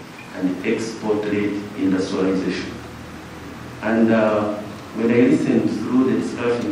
and export-led industrialization. And uh, when I listened through the discussion,